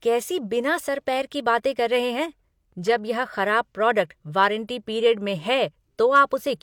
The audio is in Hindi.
कैसी बिना सर पैर की बात कर रहे हैं? जब यह खराब प्रोडक्ट वारंटी पीरियड में है तो आप उसे